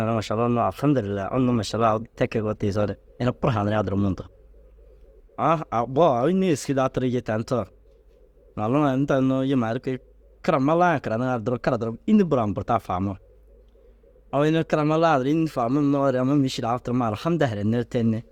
Mašallau unnu alhamdillai unnu mašalla au te keegoo tiisoore ina buru haanirgaa duro mundu. Aa au bo- a înni yêski daa tirii jii tani to? Amaluma inta unnu yim ai ru kui kira mallaa ŋa karaniŋaa ru duro kira duro înni buru ompurtaa faamum? Au ini kira mallaa ŋa duro înni faamum nuŋoore? Ama mîšil au turoma alhamdû harainne ru ten ni